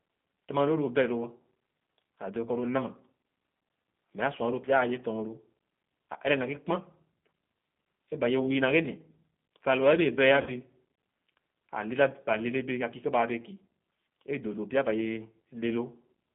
Tematõõ lõ beh-oo ã, ãdõõ kɔ lɔ̃ nama meh á sua lõõ pya ãã ye tɔɔn lõõ. Ã ẽrẽ naghe kpãn é ba ye wii-na-ghe ne sah lõ ẽẽ bẽẽ bɛɛ-a bẽẽ ã lela, ba lelebee sah kii kẽn baa bẽẽ kii é dõõdo pya ba ye lẽloo.